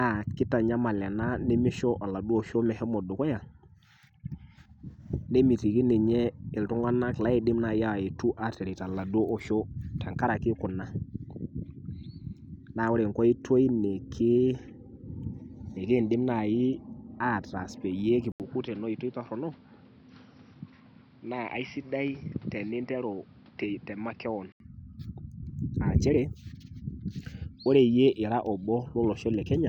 naa keitanyamal ena nemeisho oladuo osho meshomo dukuya nemetiki ninye iltung'anak laaidim nai aetu ataret oladuo osho tengaraki kuna. Naa ore enkoitoi nikiindim naai aatas peyie kipuku tena oitoi torrono naa aisidai teninteru temakewon aa nchere oreiye ira obo lolosho le Kenya